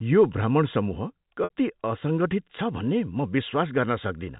यो भ्रमण समूह कति असङ्गठित छ भन्ने म विश्वास गर्न सक्दिनँ।